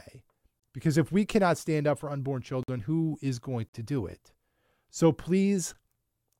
Because if we cannot stand up for unborn children, who is going to do it? So please,